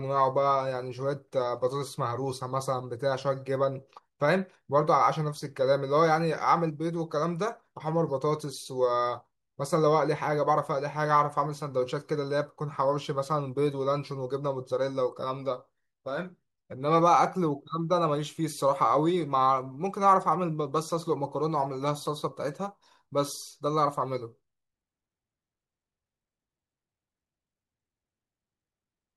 أنواعه بقى يعني شوية آه، بطاطس مهروسة مثلا بتاع شوية جبن فاهم برضه على العشاء نفس الكلام اللي هو يعني عامل بيض والكلام ده وحمر بطاطس و مثلا لو أقلي حاجة بعرف أقلي حاجة أعرف أعمل سندوتشات كده اللي هي بتكون حواوشي مثلا بيض ولانشون وجبنة موتزاريلا والكلام ده فاهم إنما بقى أكل والكلام ده أنا ماليش فيه الصراحة قوي مع ممكن أعرف أعمل بس أسلق مكرونة وأعمل لها الصلصة بتاعتها بس ده اللي أعرف أعمله